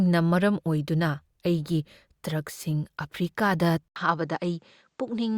ꯃꯔꯝ ꯑꯣꯏꯗꯨꯅ ꯑꯩꯒꯤ ꯇ꯭ꯔꯛꯁꯤꯡ ꯑꯐ꯭ꯔꯤꯀꯥꯗ ꯊꯥꯕꯗ ꯑꯩ ꯄꯨꯛꯅꯤꯡ